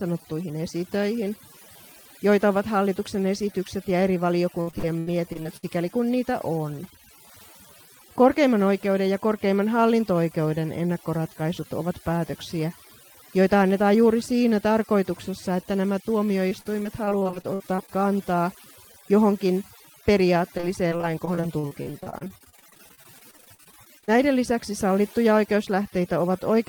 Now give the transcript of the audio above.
sanottuihin esitöihin, joita ovat hallituksen esitykset ja eri valiokuntien mietinnöt sikäli kun niitä on. Korkeimman oikeuden ja korkeimman hallinto-oikeuden ennakkoratkaisut ovat päätöksiä, joita annetaan juuri siinä tarkoituksessa, että nämä tuomioistuimet haluavat ottaa kantaa johonkin periaatteelliseen lainkohdan tulkintaan. Näiden lisäksi sallittuja oikeuslähteitä ovat